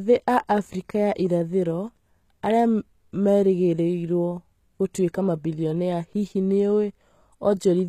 ethĩ a Afrika ya irathĩro arĩa merĩgĩrĩirwo gũtũĩka mabilionea hihi nĩũĩ onjorithia